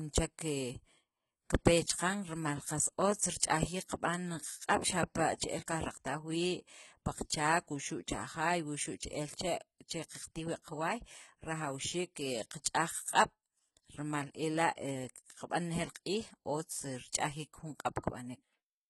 chek he kipe chaqan rimal qas otz rich'ajiik qab'an qaq'ab' xapa' che'el kajraqataj wii' pi qachaak wuxu' cha jaay wuxu' che'el che', che qatij wii' qawaay rajawxiik he qe qach'aj qaq'ab' rimal ela' qab'an renejeel q'iij, otz ch'ajiik jun q'ab' kib'anek.